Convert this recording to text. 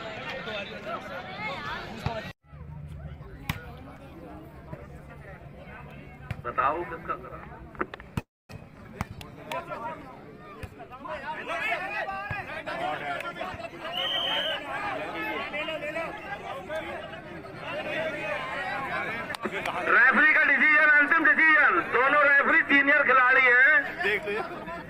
बताओ किसका करा रेफरी का डिसीजन अंतिम डिसीजन दोनों रेफरी सीनियर खिलाड़ी हैं सेकंड